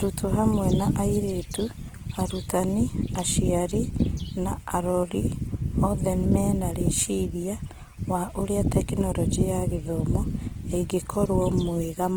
Arutwo hamwe na airĩtu, arutani, aciari na arori, othe menarĩciria wa ũrĩa Tekinoronjĩ ya Gĩthomo ĩngĩkorwo mwega